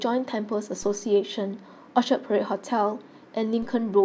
Joint Temples Association Orchard Parade Hotel and Lincoln